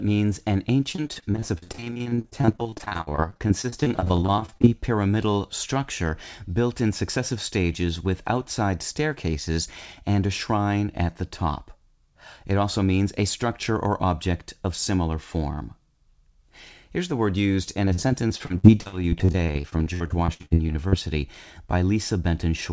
means an ancient Mesopotamian temple tower consisting of a lofty pyramidal structure built in successive stages with outside staircases and a shrine at the top. It also means a structure or object of similar form. Here's the word used in a sentence from GW Today from George Washington University by Lisa Benton